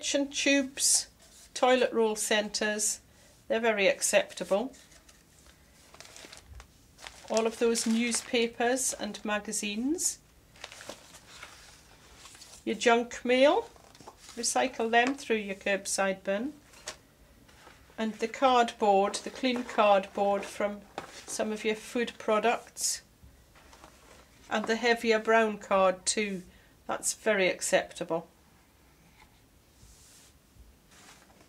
Kitchen tubes, toilet roll centres, they're very acceptable. All of those newspapers and magazines. Your junk mail, recycle them through your curbside bin. And the cardboard, the clean cardboard from some of your food products. And the heavier brown card too, that's very acceptable.